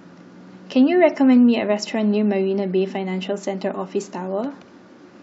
can you recommend me a restaurant near Marina Bay Financial Centre Office Tower